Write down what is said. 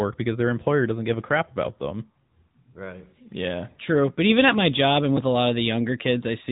work because their employer doesn't give a crap about them. Right. Yeah. True. But even at my job and with a lot of the younger kids, I see